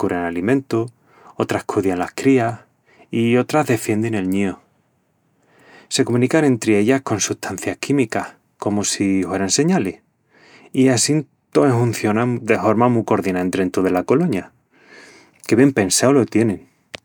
precuran alimentu, otras cudian las crías i otras defiendin el ñíu. Se comunican entri ellas con sustancias químicas, comu si hueran señalis, i assín tó enhunciona de horma mu cordiná endrentu dela coloña..Qué bien pensau lo tienin!